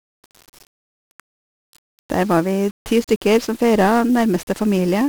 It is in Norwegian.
Der var vi ti stykker som feira, nærmeste familie.